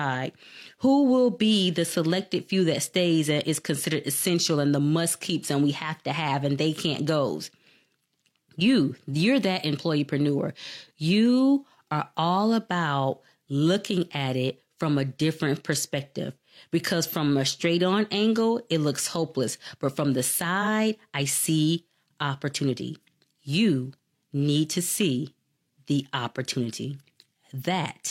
side. Who will be the selected few that stays and is considered essential and the must keeps and we have to have and they can't goes? You, you're that employeepreneur. You are all about looking at it from a different perspective because from a straight on angle, it looks hopeless. But from the side, I see opportunity. You need to see the opportunity. That